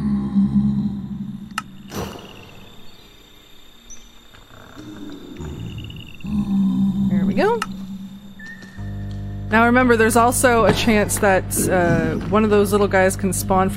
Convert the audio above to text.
remember, there's also a chance that uh, one of those little guys can spawn